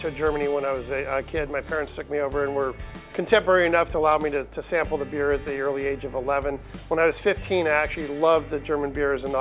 to Germany when I was a, a kid. My parents took me over and were contemporary enough to allow me to, to, sample the beer at the early age of 11. When I was 15, I actually loved the German beers and the